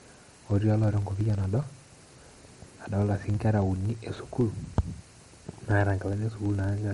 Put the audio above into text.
otii oloota enkopia nado, nadolita sii nkera uni esukul naanyanyuk